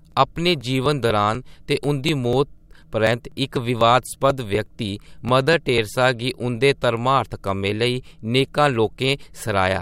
अपने जीवन दौरान ते उं’दी मौत परैंत्त इक विवादास्पद व्यक्ति, मदर टेरेसा गी उं’दे धर्मार्थ कम्में लेई नेकां लोकें सराहेआ।